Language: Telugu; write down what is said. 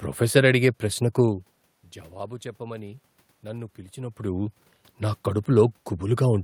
ప్రొఫెసర్ అడిగే ప్రశ్నకు జవాబు చెప్పమని నన్ను పిలిచినప్పుడు నా కడుపులో గుబులుగా